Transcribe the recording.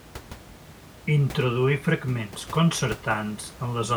Introduí fragments concertants en les